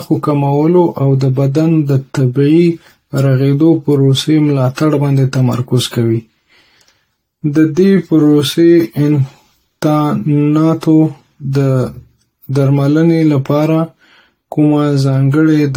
نښو کمولو او د بدن د طبیعي رغیدو پروسې ملاتړ باندې تمرکز کوي. د دې ویروسي انتاناتو درملنې لپاره کومه ځانګړې